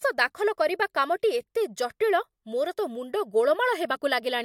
ଦାଖଲ କରିବା କାମଟି ଏତେ ଜଟିଳ, ମୋର ତ ମୁଣ୍ଡ ଗୋଳମାଳ ହେବାକୁ ଲାଗିଲାଣି!